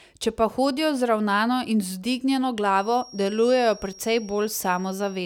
Če pa hodijo vzravnano in z vzdignjeno glavo, delujejo precej bolj samozavestno.